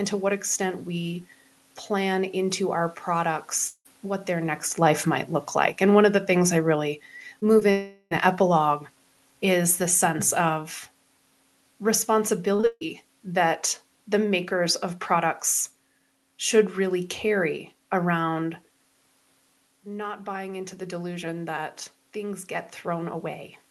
and to what extent we plan into our products what their next life might look like. And one of the things I really move the epilogue is the sense of responsibility that the makers of products should really carry around not buying into the delusion that things get thrown away.